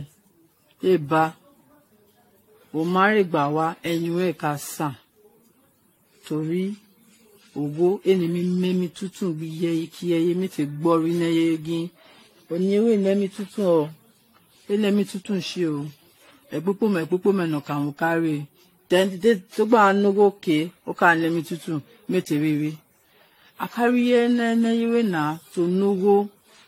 ēē ba, wo ma re gba wa ee ka san tori ogho ee nenu mu emi tuntun gbe ireye ki ireye mee te gbo ri ni eye we gin oniye ee ne emi tuntun so ene emi tuntun ju, ekpi kpome, nokan owun o ka rii, a ka then ti o gba ne ogho ke o ka ne emi tuntun mee te ri ri, a ka ri ireye ni eye we now to ne ogho,